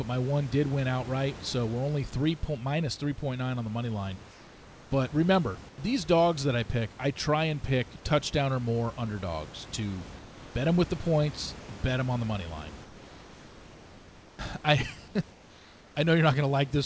but my 1 did win outright. So we're only 3 point, minus 3.9 on the money line. But remember, these dogs that I pick, I try and pick touchdown or more underdogs to bet them with the points, bet them on the money line. I I know you're not going to like this